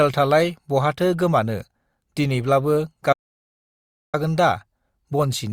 रिजाल्थआलाय बहाथो गोमानो दिनैब्लाबो मोनखागोनदा बन सिनो